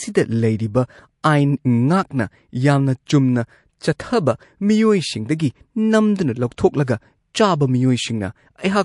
ꯂꯩꯔꯤꯕ ꯑꯥꯏꯟ ꯉꯥꯛꯅ ꯌꯥꯝꯅ ꯆꯨꯝꯅ ꯆꯠꯊꯕ ꯃꯤꯑꯣꯏꯁꯤꯡꯗꯒꯤ ꯅꯝꯗꯨꯅ ꯂꯧꯊꯣꯛꯂꯒ ꯆꯥꯕ ꯃꯤꯑꯣꯏꯁꯤꯡꯅ ꯑꯩꯍꯥꯛꯄꯨ